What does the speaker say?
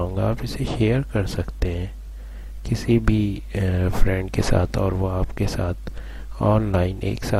आप इसे शेयर कर सकते हैं किसी भी फ्रेंड के साथ और वो आपके साथ ऑनलाइन एक साथ